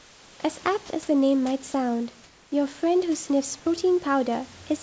as apt as the name might sound your friend who sniffs protein powder